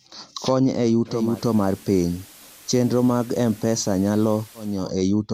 Kony e Yuto mar Piny: Chenro mag M-Pesa nyalo konyo e yuto